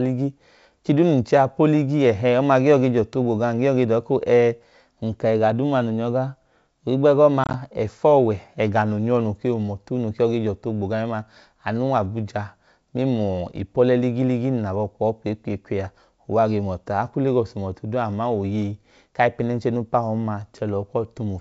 ligi, ẹchi duu nun chẹa poligi ẹ ẹhẹẹ ọma ge yọ ge j’otu ogbo gam nge yọ ge dọọ koo ẹẹ nka ẹga duuma nun nyọga. Ohigbe goma ẹfọọwẹ ẹga nun nyọ no k humọtu no ke yọ ge j’ọtu ogbo gamma anu w’abujaa mẹmluu ipole ligi ligi nun l’abo kwọọ kwẹẹ kwẹẹ kwẹẹ uwaa ge hum otu a a ku lagọs hum otu duu on aman oyei kai pẹnẹnchẹ no p’aho nma chẹlọọ kwoi tum